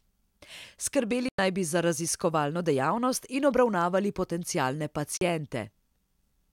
Skrbeli naj bi za raziskovalno dejavnost in obravnavali potencialne paciente.